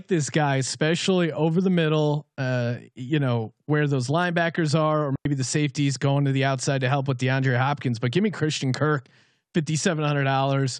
this guy, especially over the middle. Uh, you know where those linebackers are, or maybe the safeties going to the outside to help with DeAndre Hopkins. But give me Christian Kirk, fifty seven hundred dollars.